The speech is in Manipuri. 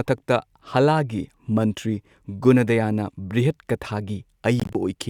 ꯃꯊꯛꯇ ꯍꯥꯂꯥꯒꯤ ꯃꯟꯇ꯭ꯔꯤ, ꯒꯨꯅꯥꯙ꯭ꯌꯥꯅꯥ ꯕ꯭ꯔꯤꯍꯠꯀꯊꯥꯒꯤ ꯑꯏꯕ ꯑꯣꯏꯈꯤ꯫